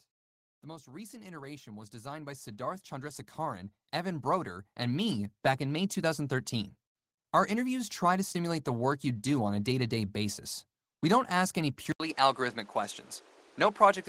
The most recent iteration was designed by Siddharth Chandrasekaran, Evan Broder, and me back in May 2013. Our interviews try to stimulate the work you do on a day to day basis. We don't ask any purely algorithmic questions. No project at Stripe